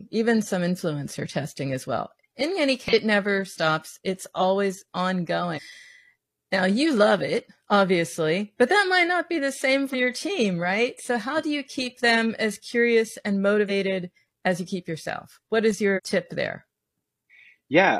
even some influencer testing as well. In any case, it never stops, it's always ongoing. Now, you love it, obviously, but that might not be the same for your team, right? So, how do you keep them as curious and motivated as you keep yourself? What is your tip there? Yeah,